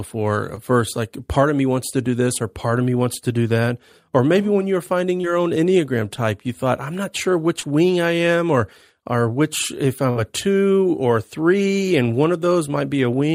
before. First, like part of me wants to do this or part of me wants to do that. Or maybe when you were finding your own Enneagram type, you thought, I'm not sure which wing I am or or which if I'm a two or three and one of those might be a wing,